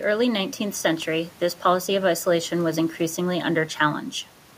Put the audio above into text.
early nineteenth century, this policy of isolation was increasingly under challenge.